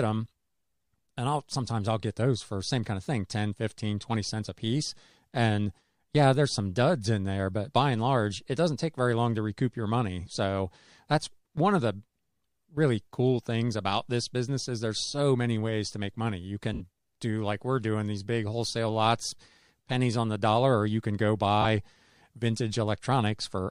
them and i'll sometimes i'll get those for same kind of thing 10 15 20 cents a piece and yeah there's some duds in there but by and large it doesn't take very long to recoup your money so that's one of the really cool things about this business is there's so many ways to make money. You can do like we're doing these big wholesale lots, pennies on the dollar, or you can go buy vintage electronics for